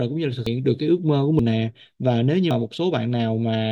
rồi cũng như là thực hiện được cái ước mơ của mình nè và nếu như mà một số bạn nào mà